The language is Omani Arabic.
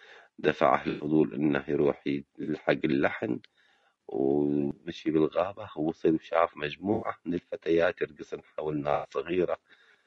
دفعه الفضول إنه يروح يلحج اللحن وم- مشي من الغابة وصل شاف مجموعة من الفتيات يرجصن حول نار صغيرة